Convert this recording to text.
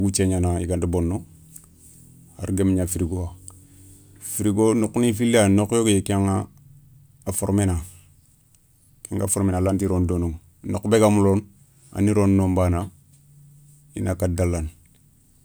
wouthié gnaana i ganta bono, har geum gna firigo wa, firigo nokhouni fili yani nokhou yogo yéyi keηa a forména, inda formé a lanti rono dono nokhou bé ga moulone a ni rono nonbana i na kata dalana.